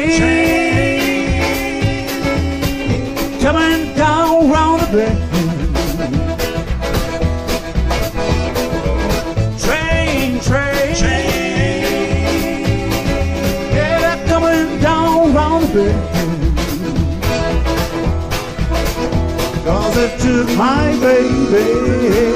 coming down round the bend. Train, train, yeah, coming down round the bend. Cause it took my baby,